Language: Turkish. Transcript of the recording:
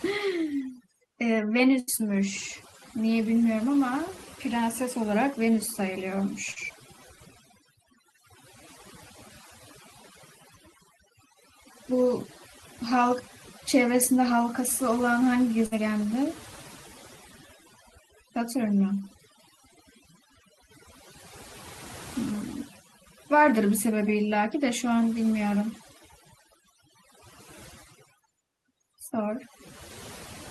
e, Venüs'müş. Niye bilmiyorum ama prenses olarak Venüs sayılıyormuş. Bu halk çevresinde halkası olan hangi gezegendi? Satürn mü? Hmm. Vardır bir sebebi illaki de şu an bilmiyorum. Sor.